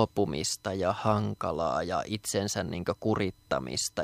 luopumista ja hankalaa ja itsensä niin kurittamista